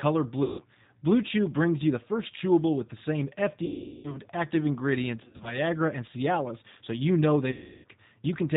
color blue. Blue Chew brings you the first chewable with the same FDA active ingredients as Viagra and Cialis, so you know they You can